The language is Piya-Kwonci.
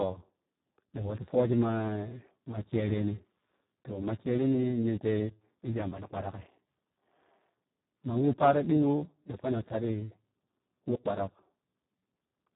toh ɗan watu fajima eh ma kerine toh ma kereni nite mike an bhan bharag wo paaro ɗo ɗan phanag saadi wo pharag